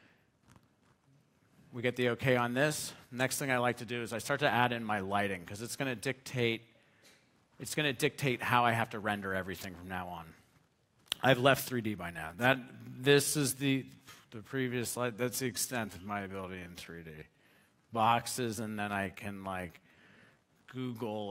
We get the okay on this. Next thing I like to do is I start to add in my lighting because it's going to dictate it's going to dictate how I have to render everything from now on. I've left 3D by now. That, this is the, the previous slide. That's the extent of my ability in 3D. Boxes, and then I can like Google